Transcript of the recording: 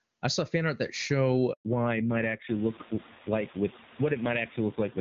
I saw fan art that show why might actually look like with what it might actually look like